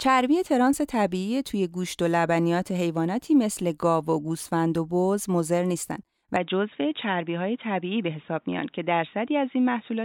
چربی ترانس طبیعی توی گوشت و لبنیات حیواناتی مثل گاو و گوسفند و بز مضر نیستند و جزو چربی های طبیعی به حساب میان که درصدی از این محصولات